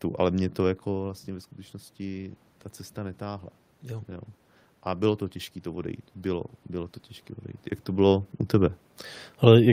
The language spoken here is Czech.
ale mě to jako vlastně ve skutečnosti ta cesta netáhla. Jo. jo. A bylo to těžké to odejít. Bylo, bylo to těžké odejít. Jak to bylo u tebe? Ale jak